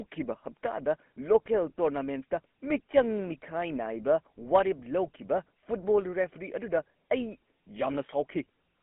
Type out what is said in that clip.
ꯍꯧꯈꯤꯕ ꯍꯞꯇꯥꯗ ꯂꯣꯀꯦꯜ ꯇꯣꯔꯅꯥꯃꯦꯟꯠꯇ ꯃꯤꯆꯪ ꯃꯤꯈꯥꯏ ꯅꯥꯏꯕ ꯋꯥꯔꯦꯞ ꯂꯧꯈꯤꯕ ꯐꯨꯠꯕꯣꯜ ꯔꯦꯐ꯭ꯔꯤ ꯑꯗꯨꯗ ꯑꯩ ꯌꯥꯝꯅ ꯁꯥꯎꯈꯤ ꯫